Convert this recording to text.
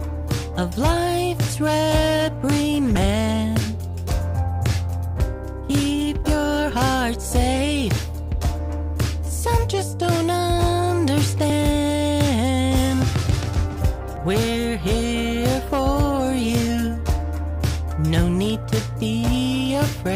of life's reprimand.